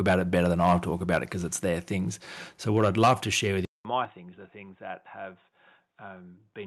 about it better than I talk about it because it's their things. So what I'd love to share with you are my things, the things that have um, been my